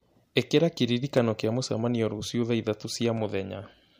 ĩkĩra kĩririkano kĩa mũcemanio rũciũ thaa ithatũ cia mũthenya